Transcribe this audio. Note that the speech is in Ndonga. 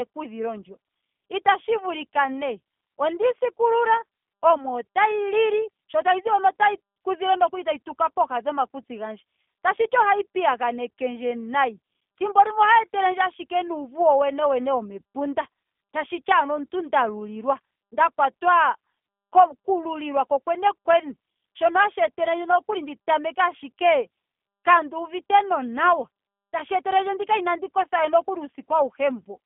nekudhlio ndyo. Itashi vulika nee. Onda isuukulula. omwe otayi lili. sho tayizi hono otayi kudhile nokuli tayi tuka pooha dhomakutsi gandje. Tashiti ohayi piayaganekendje nayi. Thimbo limwe ohayi etelendje ashike nuuvu wowene wene womepunda. Tashiti ano omuntu nda lulilwa. Nda kwatwa koku lulilwa kokwene kwene. Shono hashi etelendje nokuuli ndi tameke kandii uvite nonawa. Tashi etelendje ndi kale inee kotha nokuli uusiku auhe mbo.